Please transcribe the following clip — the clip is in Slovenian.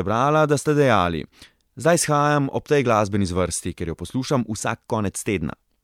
prebrala, da ste dejali: 'Zdaj shajam ob tej glasbeni zvrsti, ker jo poslušam vsak konec tedna.